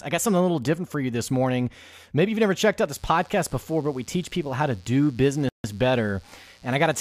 I got something a little different for you this morning. Maybe you've never checked out this podcast before, but we teach people how to do business better. And I got to tell